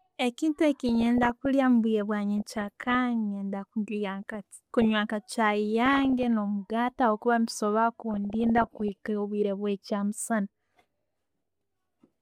Ekintu kyenkwenda kulya omubwire bwanyenkyakara nenyenda nka kun- kunywa chai yange no'mugati habwokuba nebisobora kundinda kwiika obwiire bwa kyamusana.